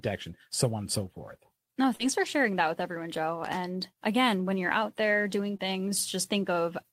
protection, so on and so forth. No, thanks for sharing that with everyone, Joe. And again, when you're out there doing things, just think of